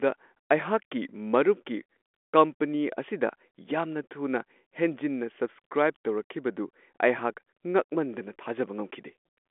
ꯑꯩꯍꯥꯛꯀꯤ ꯃꯔꯨꯞꯀꯤ ꯀꯝꯄꯅꯤ ꯑꯁꯤꯗ ꯌꯥꯝꯅ ꯊꯨꯅ ꯍꯦꯟꯖꯤꯟꯅ ꯁꯕꯁ꯭ꯀ꯭ꯔꯥꯏꯕ ꯇꯧꯔꯛꯈꯤꯕꯗꯨ ꯑꯩꯍꯥꯛ ꯉꯛꯃꯟꯗꯅ ꯊꯥꯖꯕ ꯉꯝꯈꯤꯗꯦ ꯫